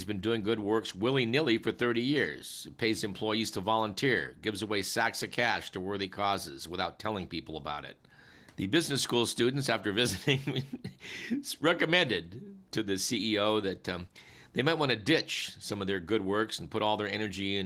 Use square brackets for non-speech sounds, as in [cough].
been doing good works willy nilly for 30 years. It pays employees to volunteer, gives away sacks of cash to worthy causes without telling people about it. The business school students, after [laughs] visiting, recommended to the CEO that um, they might want to ditch some of their good works and put all their energy